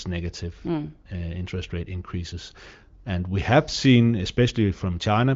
negative mm. uh, interest rate increases. And we have seen, especially from China,